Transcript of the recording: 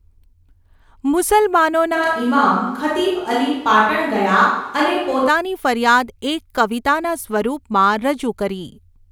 મુસલમાનોના ઇમામ ખતીબઅલી પાટણ ગયા અને પોતાની ફરિયાદ એક કવિતાના સ્વરૂપમાં રજૂ કરી.